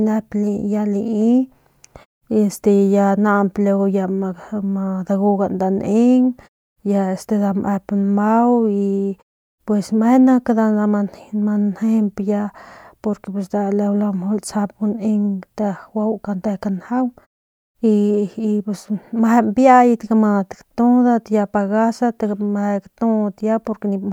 nep lai y este ya naañ ma dagugan daneng ya este nda mep nmau y pues meje nep ma njejemp nda latsjap guneng nda juau kante kanjaung ya mbiayat gama gatudat pagasat ma gatudat ya porque nip mje